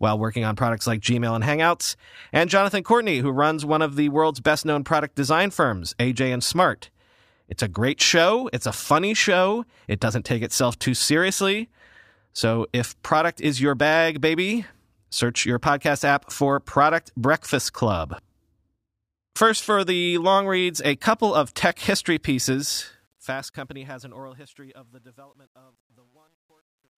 while working on products like Gmail and Hangouts, and Jonathan Courtney, who runs one of the world's best known product design firms, AJ and Smart. It's a great show. It's a funny show. It doesn't take itself too seriously. So if product is your bag, baby, search your podcast app for Product Breakfast Club. First, for the long reads, a couple of tech history pieces Fast Company has an oral history of the development of the one port to